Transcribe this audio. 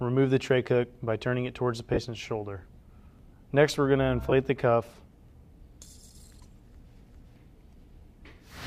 remove the trach hook by turning it towards the patient's shoulder. Next, we're going to inflate the cuff